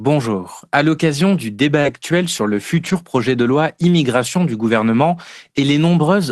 Bonjour. À l'occasion du débat actuel sur le futur projet de loi immigration du gouvernement et les nombreuses